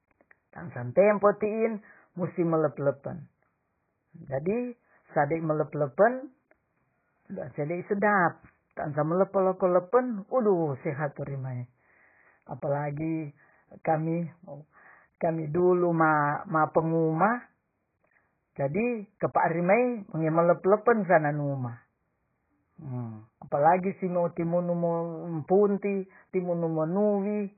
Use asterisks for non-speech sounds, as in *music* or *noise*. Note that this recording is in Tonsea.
tansa tempo tiin musi molep-lepen jadi sadei molep-molepen dosadei sedap taansa molokomolopon odo seat rimai apalagi kami kami dulu ma ma penguma jadi ke'parimei molepen-lepen sananuma *unintelligible* apalagi simou timunumo empunti timonumo nuwi